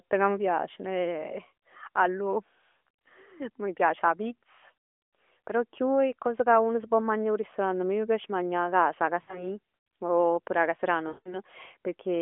piatti ca m' piaceno eh. Allor m'piace 'a pizz. Però chiù 'e cos ca uno s' pò magnà 'o ristorante, a me m' piace magnà 'a cas, 'a casa Oppure 'a cas d'a